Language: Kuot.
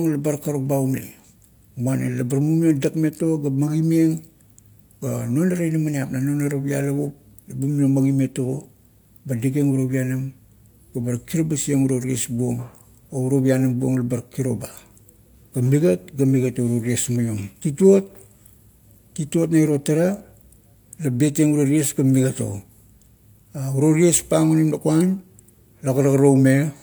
lebar karuk ba ume. Muana laba mumiong dakmeng to ga magi-meng, ga nonara inaminiap na nonara pialaup ba mumiong magimegn togo, ba dakieng uro pianam, gabar kiribasieng uro tiesbuong, o uro pianam buong leba kiro ba. Ga migat o uro ties maiong. Tituot, tituot na iro tara, la betieng uro ties ga migat o. Uro tiespiang onim lakuan, la karukara ume,